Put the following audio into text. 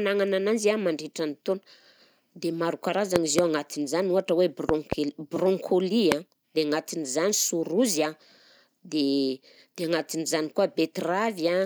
anagnana ananjy an mandritra ny taona dia maro karazana izy io, agnatin'izany ohatra hoe bronce-broncoli, dia agnatin'izany choux rouge an, dia dia anatin'izany koa betiravy an,